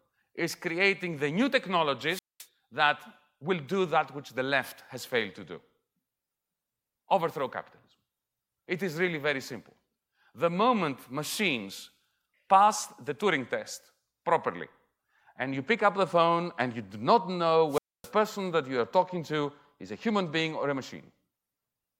is creating the new technologies that will do that which the left has failed to do overthrow capitalism. It is really very simple. The moment machines pass the Turing test properly, and you pick up the phone and you do not know person that you are talking to is a human being or a machine.